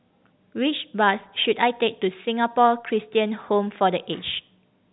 which bus should I take to Singapore Christian Home for The Aged